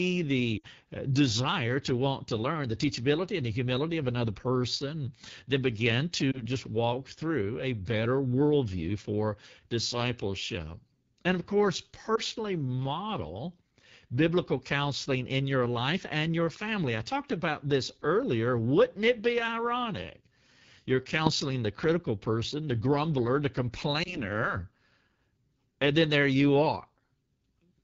the uh, desire to want to learn the teachability and the humility of another person, then begin to just walk through a better worldview for discipleship. And of course, personally model biblical counseling in your life and your family. I talked about this earlier. Wouldn't it be ironic? You're counseling the critical person, the grumbler, the complainer, and then there you are